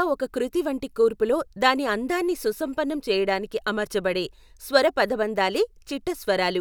ఒక కృతి వంటి కూర్పులో దాని అందాన్ని సుసంపన్నం చేయడానికి అమర్చబడే స్వర పదబంధాలే చిట్టస్వరాలు.